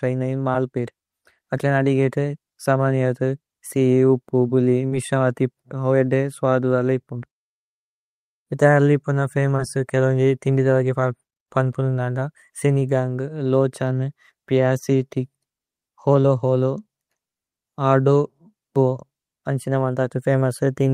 അക്ലേന ഇന് മല്പീര് അക്ലേന അദിഗേ തേ സമന്യ തേ സി। ഉപു ഗുലി മിസ്ര പതിപുന്ദു അവേദേ സ്വധുര ലിപുന്ദു। അഹര ലിപുന്ദു ഫമോഉസ് കേലോന്ജി ഥിന്ദി। ദലഗി പന്പുനന്ദ സിനിഗന്ഗു, ലോഛനു, പിയസിതിക്। ഹോലോഹോലു അദോബോ അന്ഛി നമദ കേ। ഫമോഉസ് ഥിന്ദി